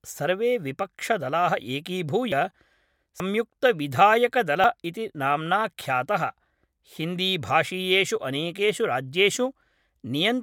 सर्वे विपक्षदलाः एकीभूय सम्युक्तविधायकदलः इति नाम्ना ख्यातः, हिन्दीभाषीयेषु अनेकेषु राज्येषु